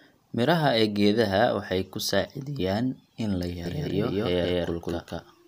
Midhaha ee geedaha waxay kusaidiaan in la yareeyo heerkulka.